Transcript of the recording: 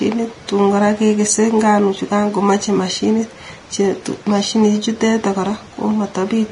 mashinit, tuun kora kekesei nganokchukai komachei mashinetechuteit kora komatapitu